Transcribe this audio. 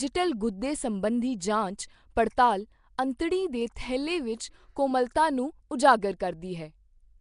Digital ਗੁੱਦੇ ਸੰਬੰਧੀ ਜਾਂਚ ਪੜਤਾਲ ਅੰਤੜੀ ਦੇ ਥੈਲੇ ਵਿੱਚ ਕੋਮਲਤਾ ਨੂੰ ਉਜਾਗਰ ਕਰਦੀ ਹੈ।